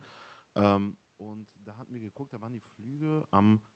ähm, und da hatten wir geguckt, da waren die Flüge am